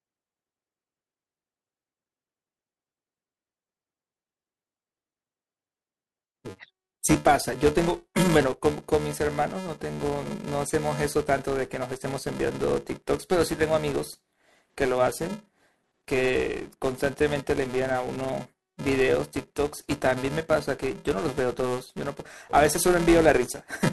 Sí pasa. Yo tengo, bueno, con, con mis hermanos no tengo, no hacemos eso tanto de que nos estemos enviando TikToks, pero sí tengo amigos que lo hacen que constantemente le envían a uno videos, TikToks, y también me pasa que yo no los veo todos, yo no, pu- a veces solo envío la risa,